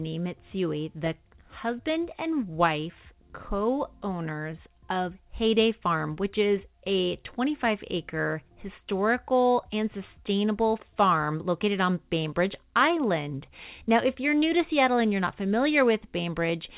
Mitsui, the husband and wife co owners of Heyday Farm, which is a 25 acre historical and sustainable farm located on Bainbridge Island. Now, if you're new to Seattle and you're not familiar with Bainbridge,